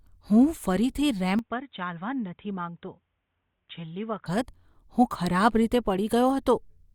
હું ફરીથી રેમ્પ પર ચાલવા નથી માંગતો. છેલ્લી વખત હું ખરાબ રીતે પડી ગયો હતો.